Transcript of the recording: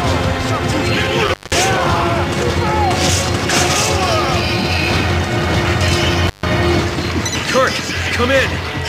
Come in.